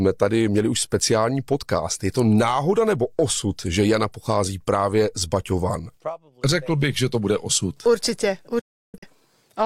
jsme tady měli už speciální podcast. Je to náhoda nebo osud, že Jana pochází právě z Baťovan? Řekl bych, že to bude osud. Určitě, určitě.